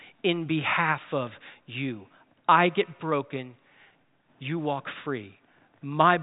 in behalf of you. I get broken, you walk free. My